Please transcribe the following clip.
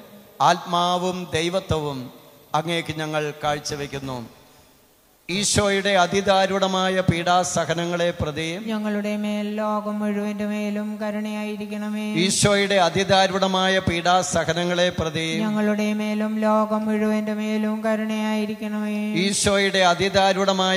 ആത്മാവും ദൈവത്വവും അങ്ങേക്ക് ഞങ്ങൾ കാഴ്ചവെക്കുന്നു ഈശോയുടെ അതിദാരുണമായ പീഡാസഹനങ്ങളെ പ്രതിയും ഞങ്ങളുടെ മേൽ ലോകം മുഴുവന്റെ മേലും കരുണയായിരിക്കണമേ ഈശോയുടെ അതിദാരുണമായ പീഡാസഹനങ്ങളെ പ്രതിയും ഞങ്ങളുടെ മേലും ലോകം മുഴുവന്റെ മേലും കരുണയായിരിക്കണമേ ഈശോയുടെ അതിദാരുണമായ